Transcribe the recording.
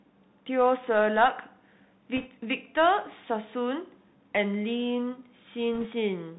Teo Ser Luck Victor Sassoon and Lin Hsin Hsin